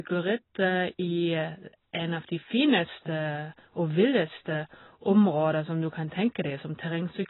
terrengsykkelritt i en av de fineste og villeste områder som du kan tenke deg som terrengsyklist.